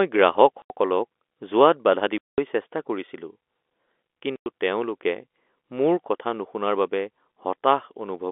গ্ৰাহকসকলক যোৱাত বাধা দিবলৈ চেষ্টা কৰিছিলো কিন্তু তেওঁলোকে মোৰ কথা নুশুনাৰ বাবে হতাশ অনুভৱ